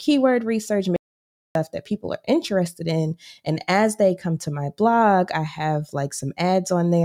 keyword research. Make stuff that people are interested in. And as they come to my blog, I have like some ads on there.